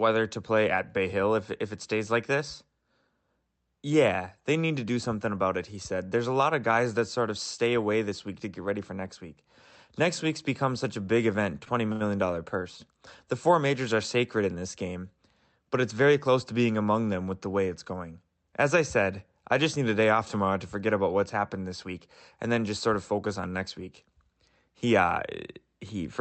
whether to play at Bay Hill if, if it stays like this? Yeah, they need to do something about it, he said. There's a lot of guys that sort of stay away this week to get ready for next week. Next week's become such a big event, $20 million purse. The four majors are sacred in this game, but it's very close to being among them with the way it's going. As I said, I just need a day off tomorrow to forget about what's happened this week and then just sort of focus on next week. He uh he for